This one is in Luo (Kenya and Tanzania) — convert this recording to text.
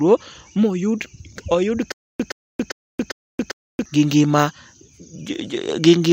moyud gi